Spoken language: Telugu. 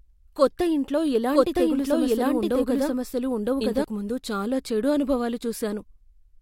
"కొత్త ఇంట్లో ఎలాంటి తెగులు సమస్యలు ఉండవు కదా, ఇంతకు ముందు చాలా చెడు అనుభవాలు చూసాను."